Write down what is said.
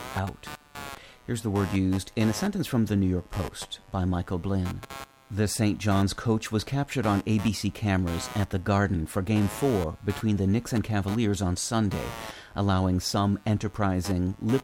out. Here's the word used in a sentence from the New York Post by Michael Blinn. The St. John's coach was captured on ABC cameras at the Garden for Game 4 between the Knicks and Cavaliers on Sunday, allowing some enterprising lip